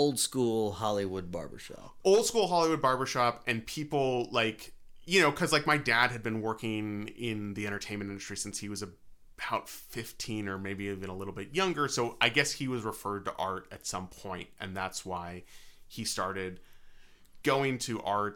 Old school Hollywood barbershop. Old school Hollywood barbershop, and people like you know, because like my dad had been working in the entertainment industry since he was about 15 or maybe even a little bit younger. So I guess he was referred to art at some point, and that's why he started going to arts.